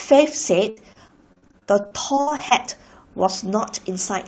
faith said the tall hat was not in sight